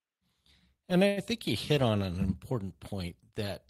end. And I think you hit on an important point that